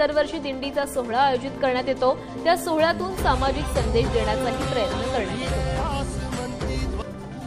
दरवर्षी दिंडीचा सोहळा आयोजित करण्यात येतो त्या सोहळ्यातून सामाजिक संदेश देण्याचाही प्रयत्न करण्यात आला